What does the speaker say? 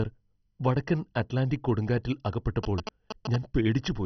വടക്കൻ അറ്റ്ലാന്റിക് കൊടുങ്കാറ്റിൽ അകപ്പെട്ടപ്പോൾ ഞാൻ പേടിച്ചുപോയി.